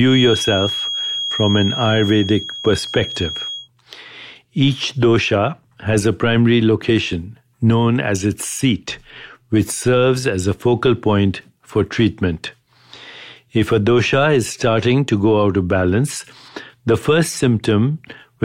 yourself from an Ayurvedic perspective. Each dosha has a primary location, known as its seat, which serves as a focal point for treatment. If a dosha is starting to go out of balance, the first symptom